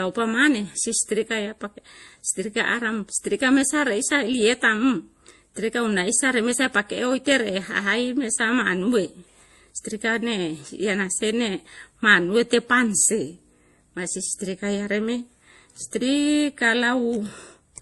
laopa mane si strika ya pake strika arang, stirika me sa reisa iliyetam strika unaisa remesa pake oi tereya hahai me sama anuwe. Strika ni siyana se nemanue te panse, mae si strika yare me stika lau